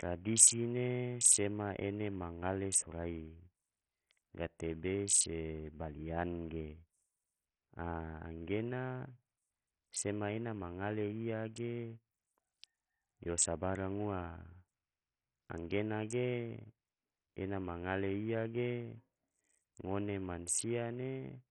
Tradisi ne sema ene ma ngale sorai, gatebe se balian ge, aa anggena sema ena ma ngale iya ge yo sabarang ua, anggena ge ena ma ngale iya ge ngone mansia ne